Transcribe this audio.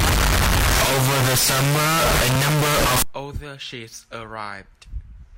Over the summer a number of other ships arrived.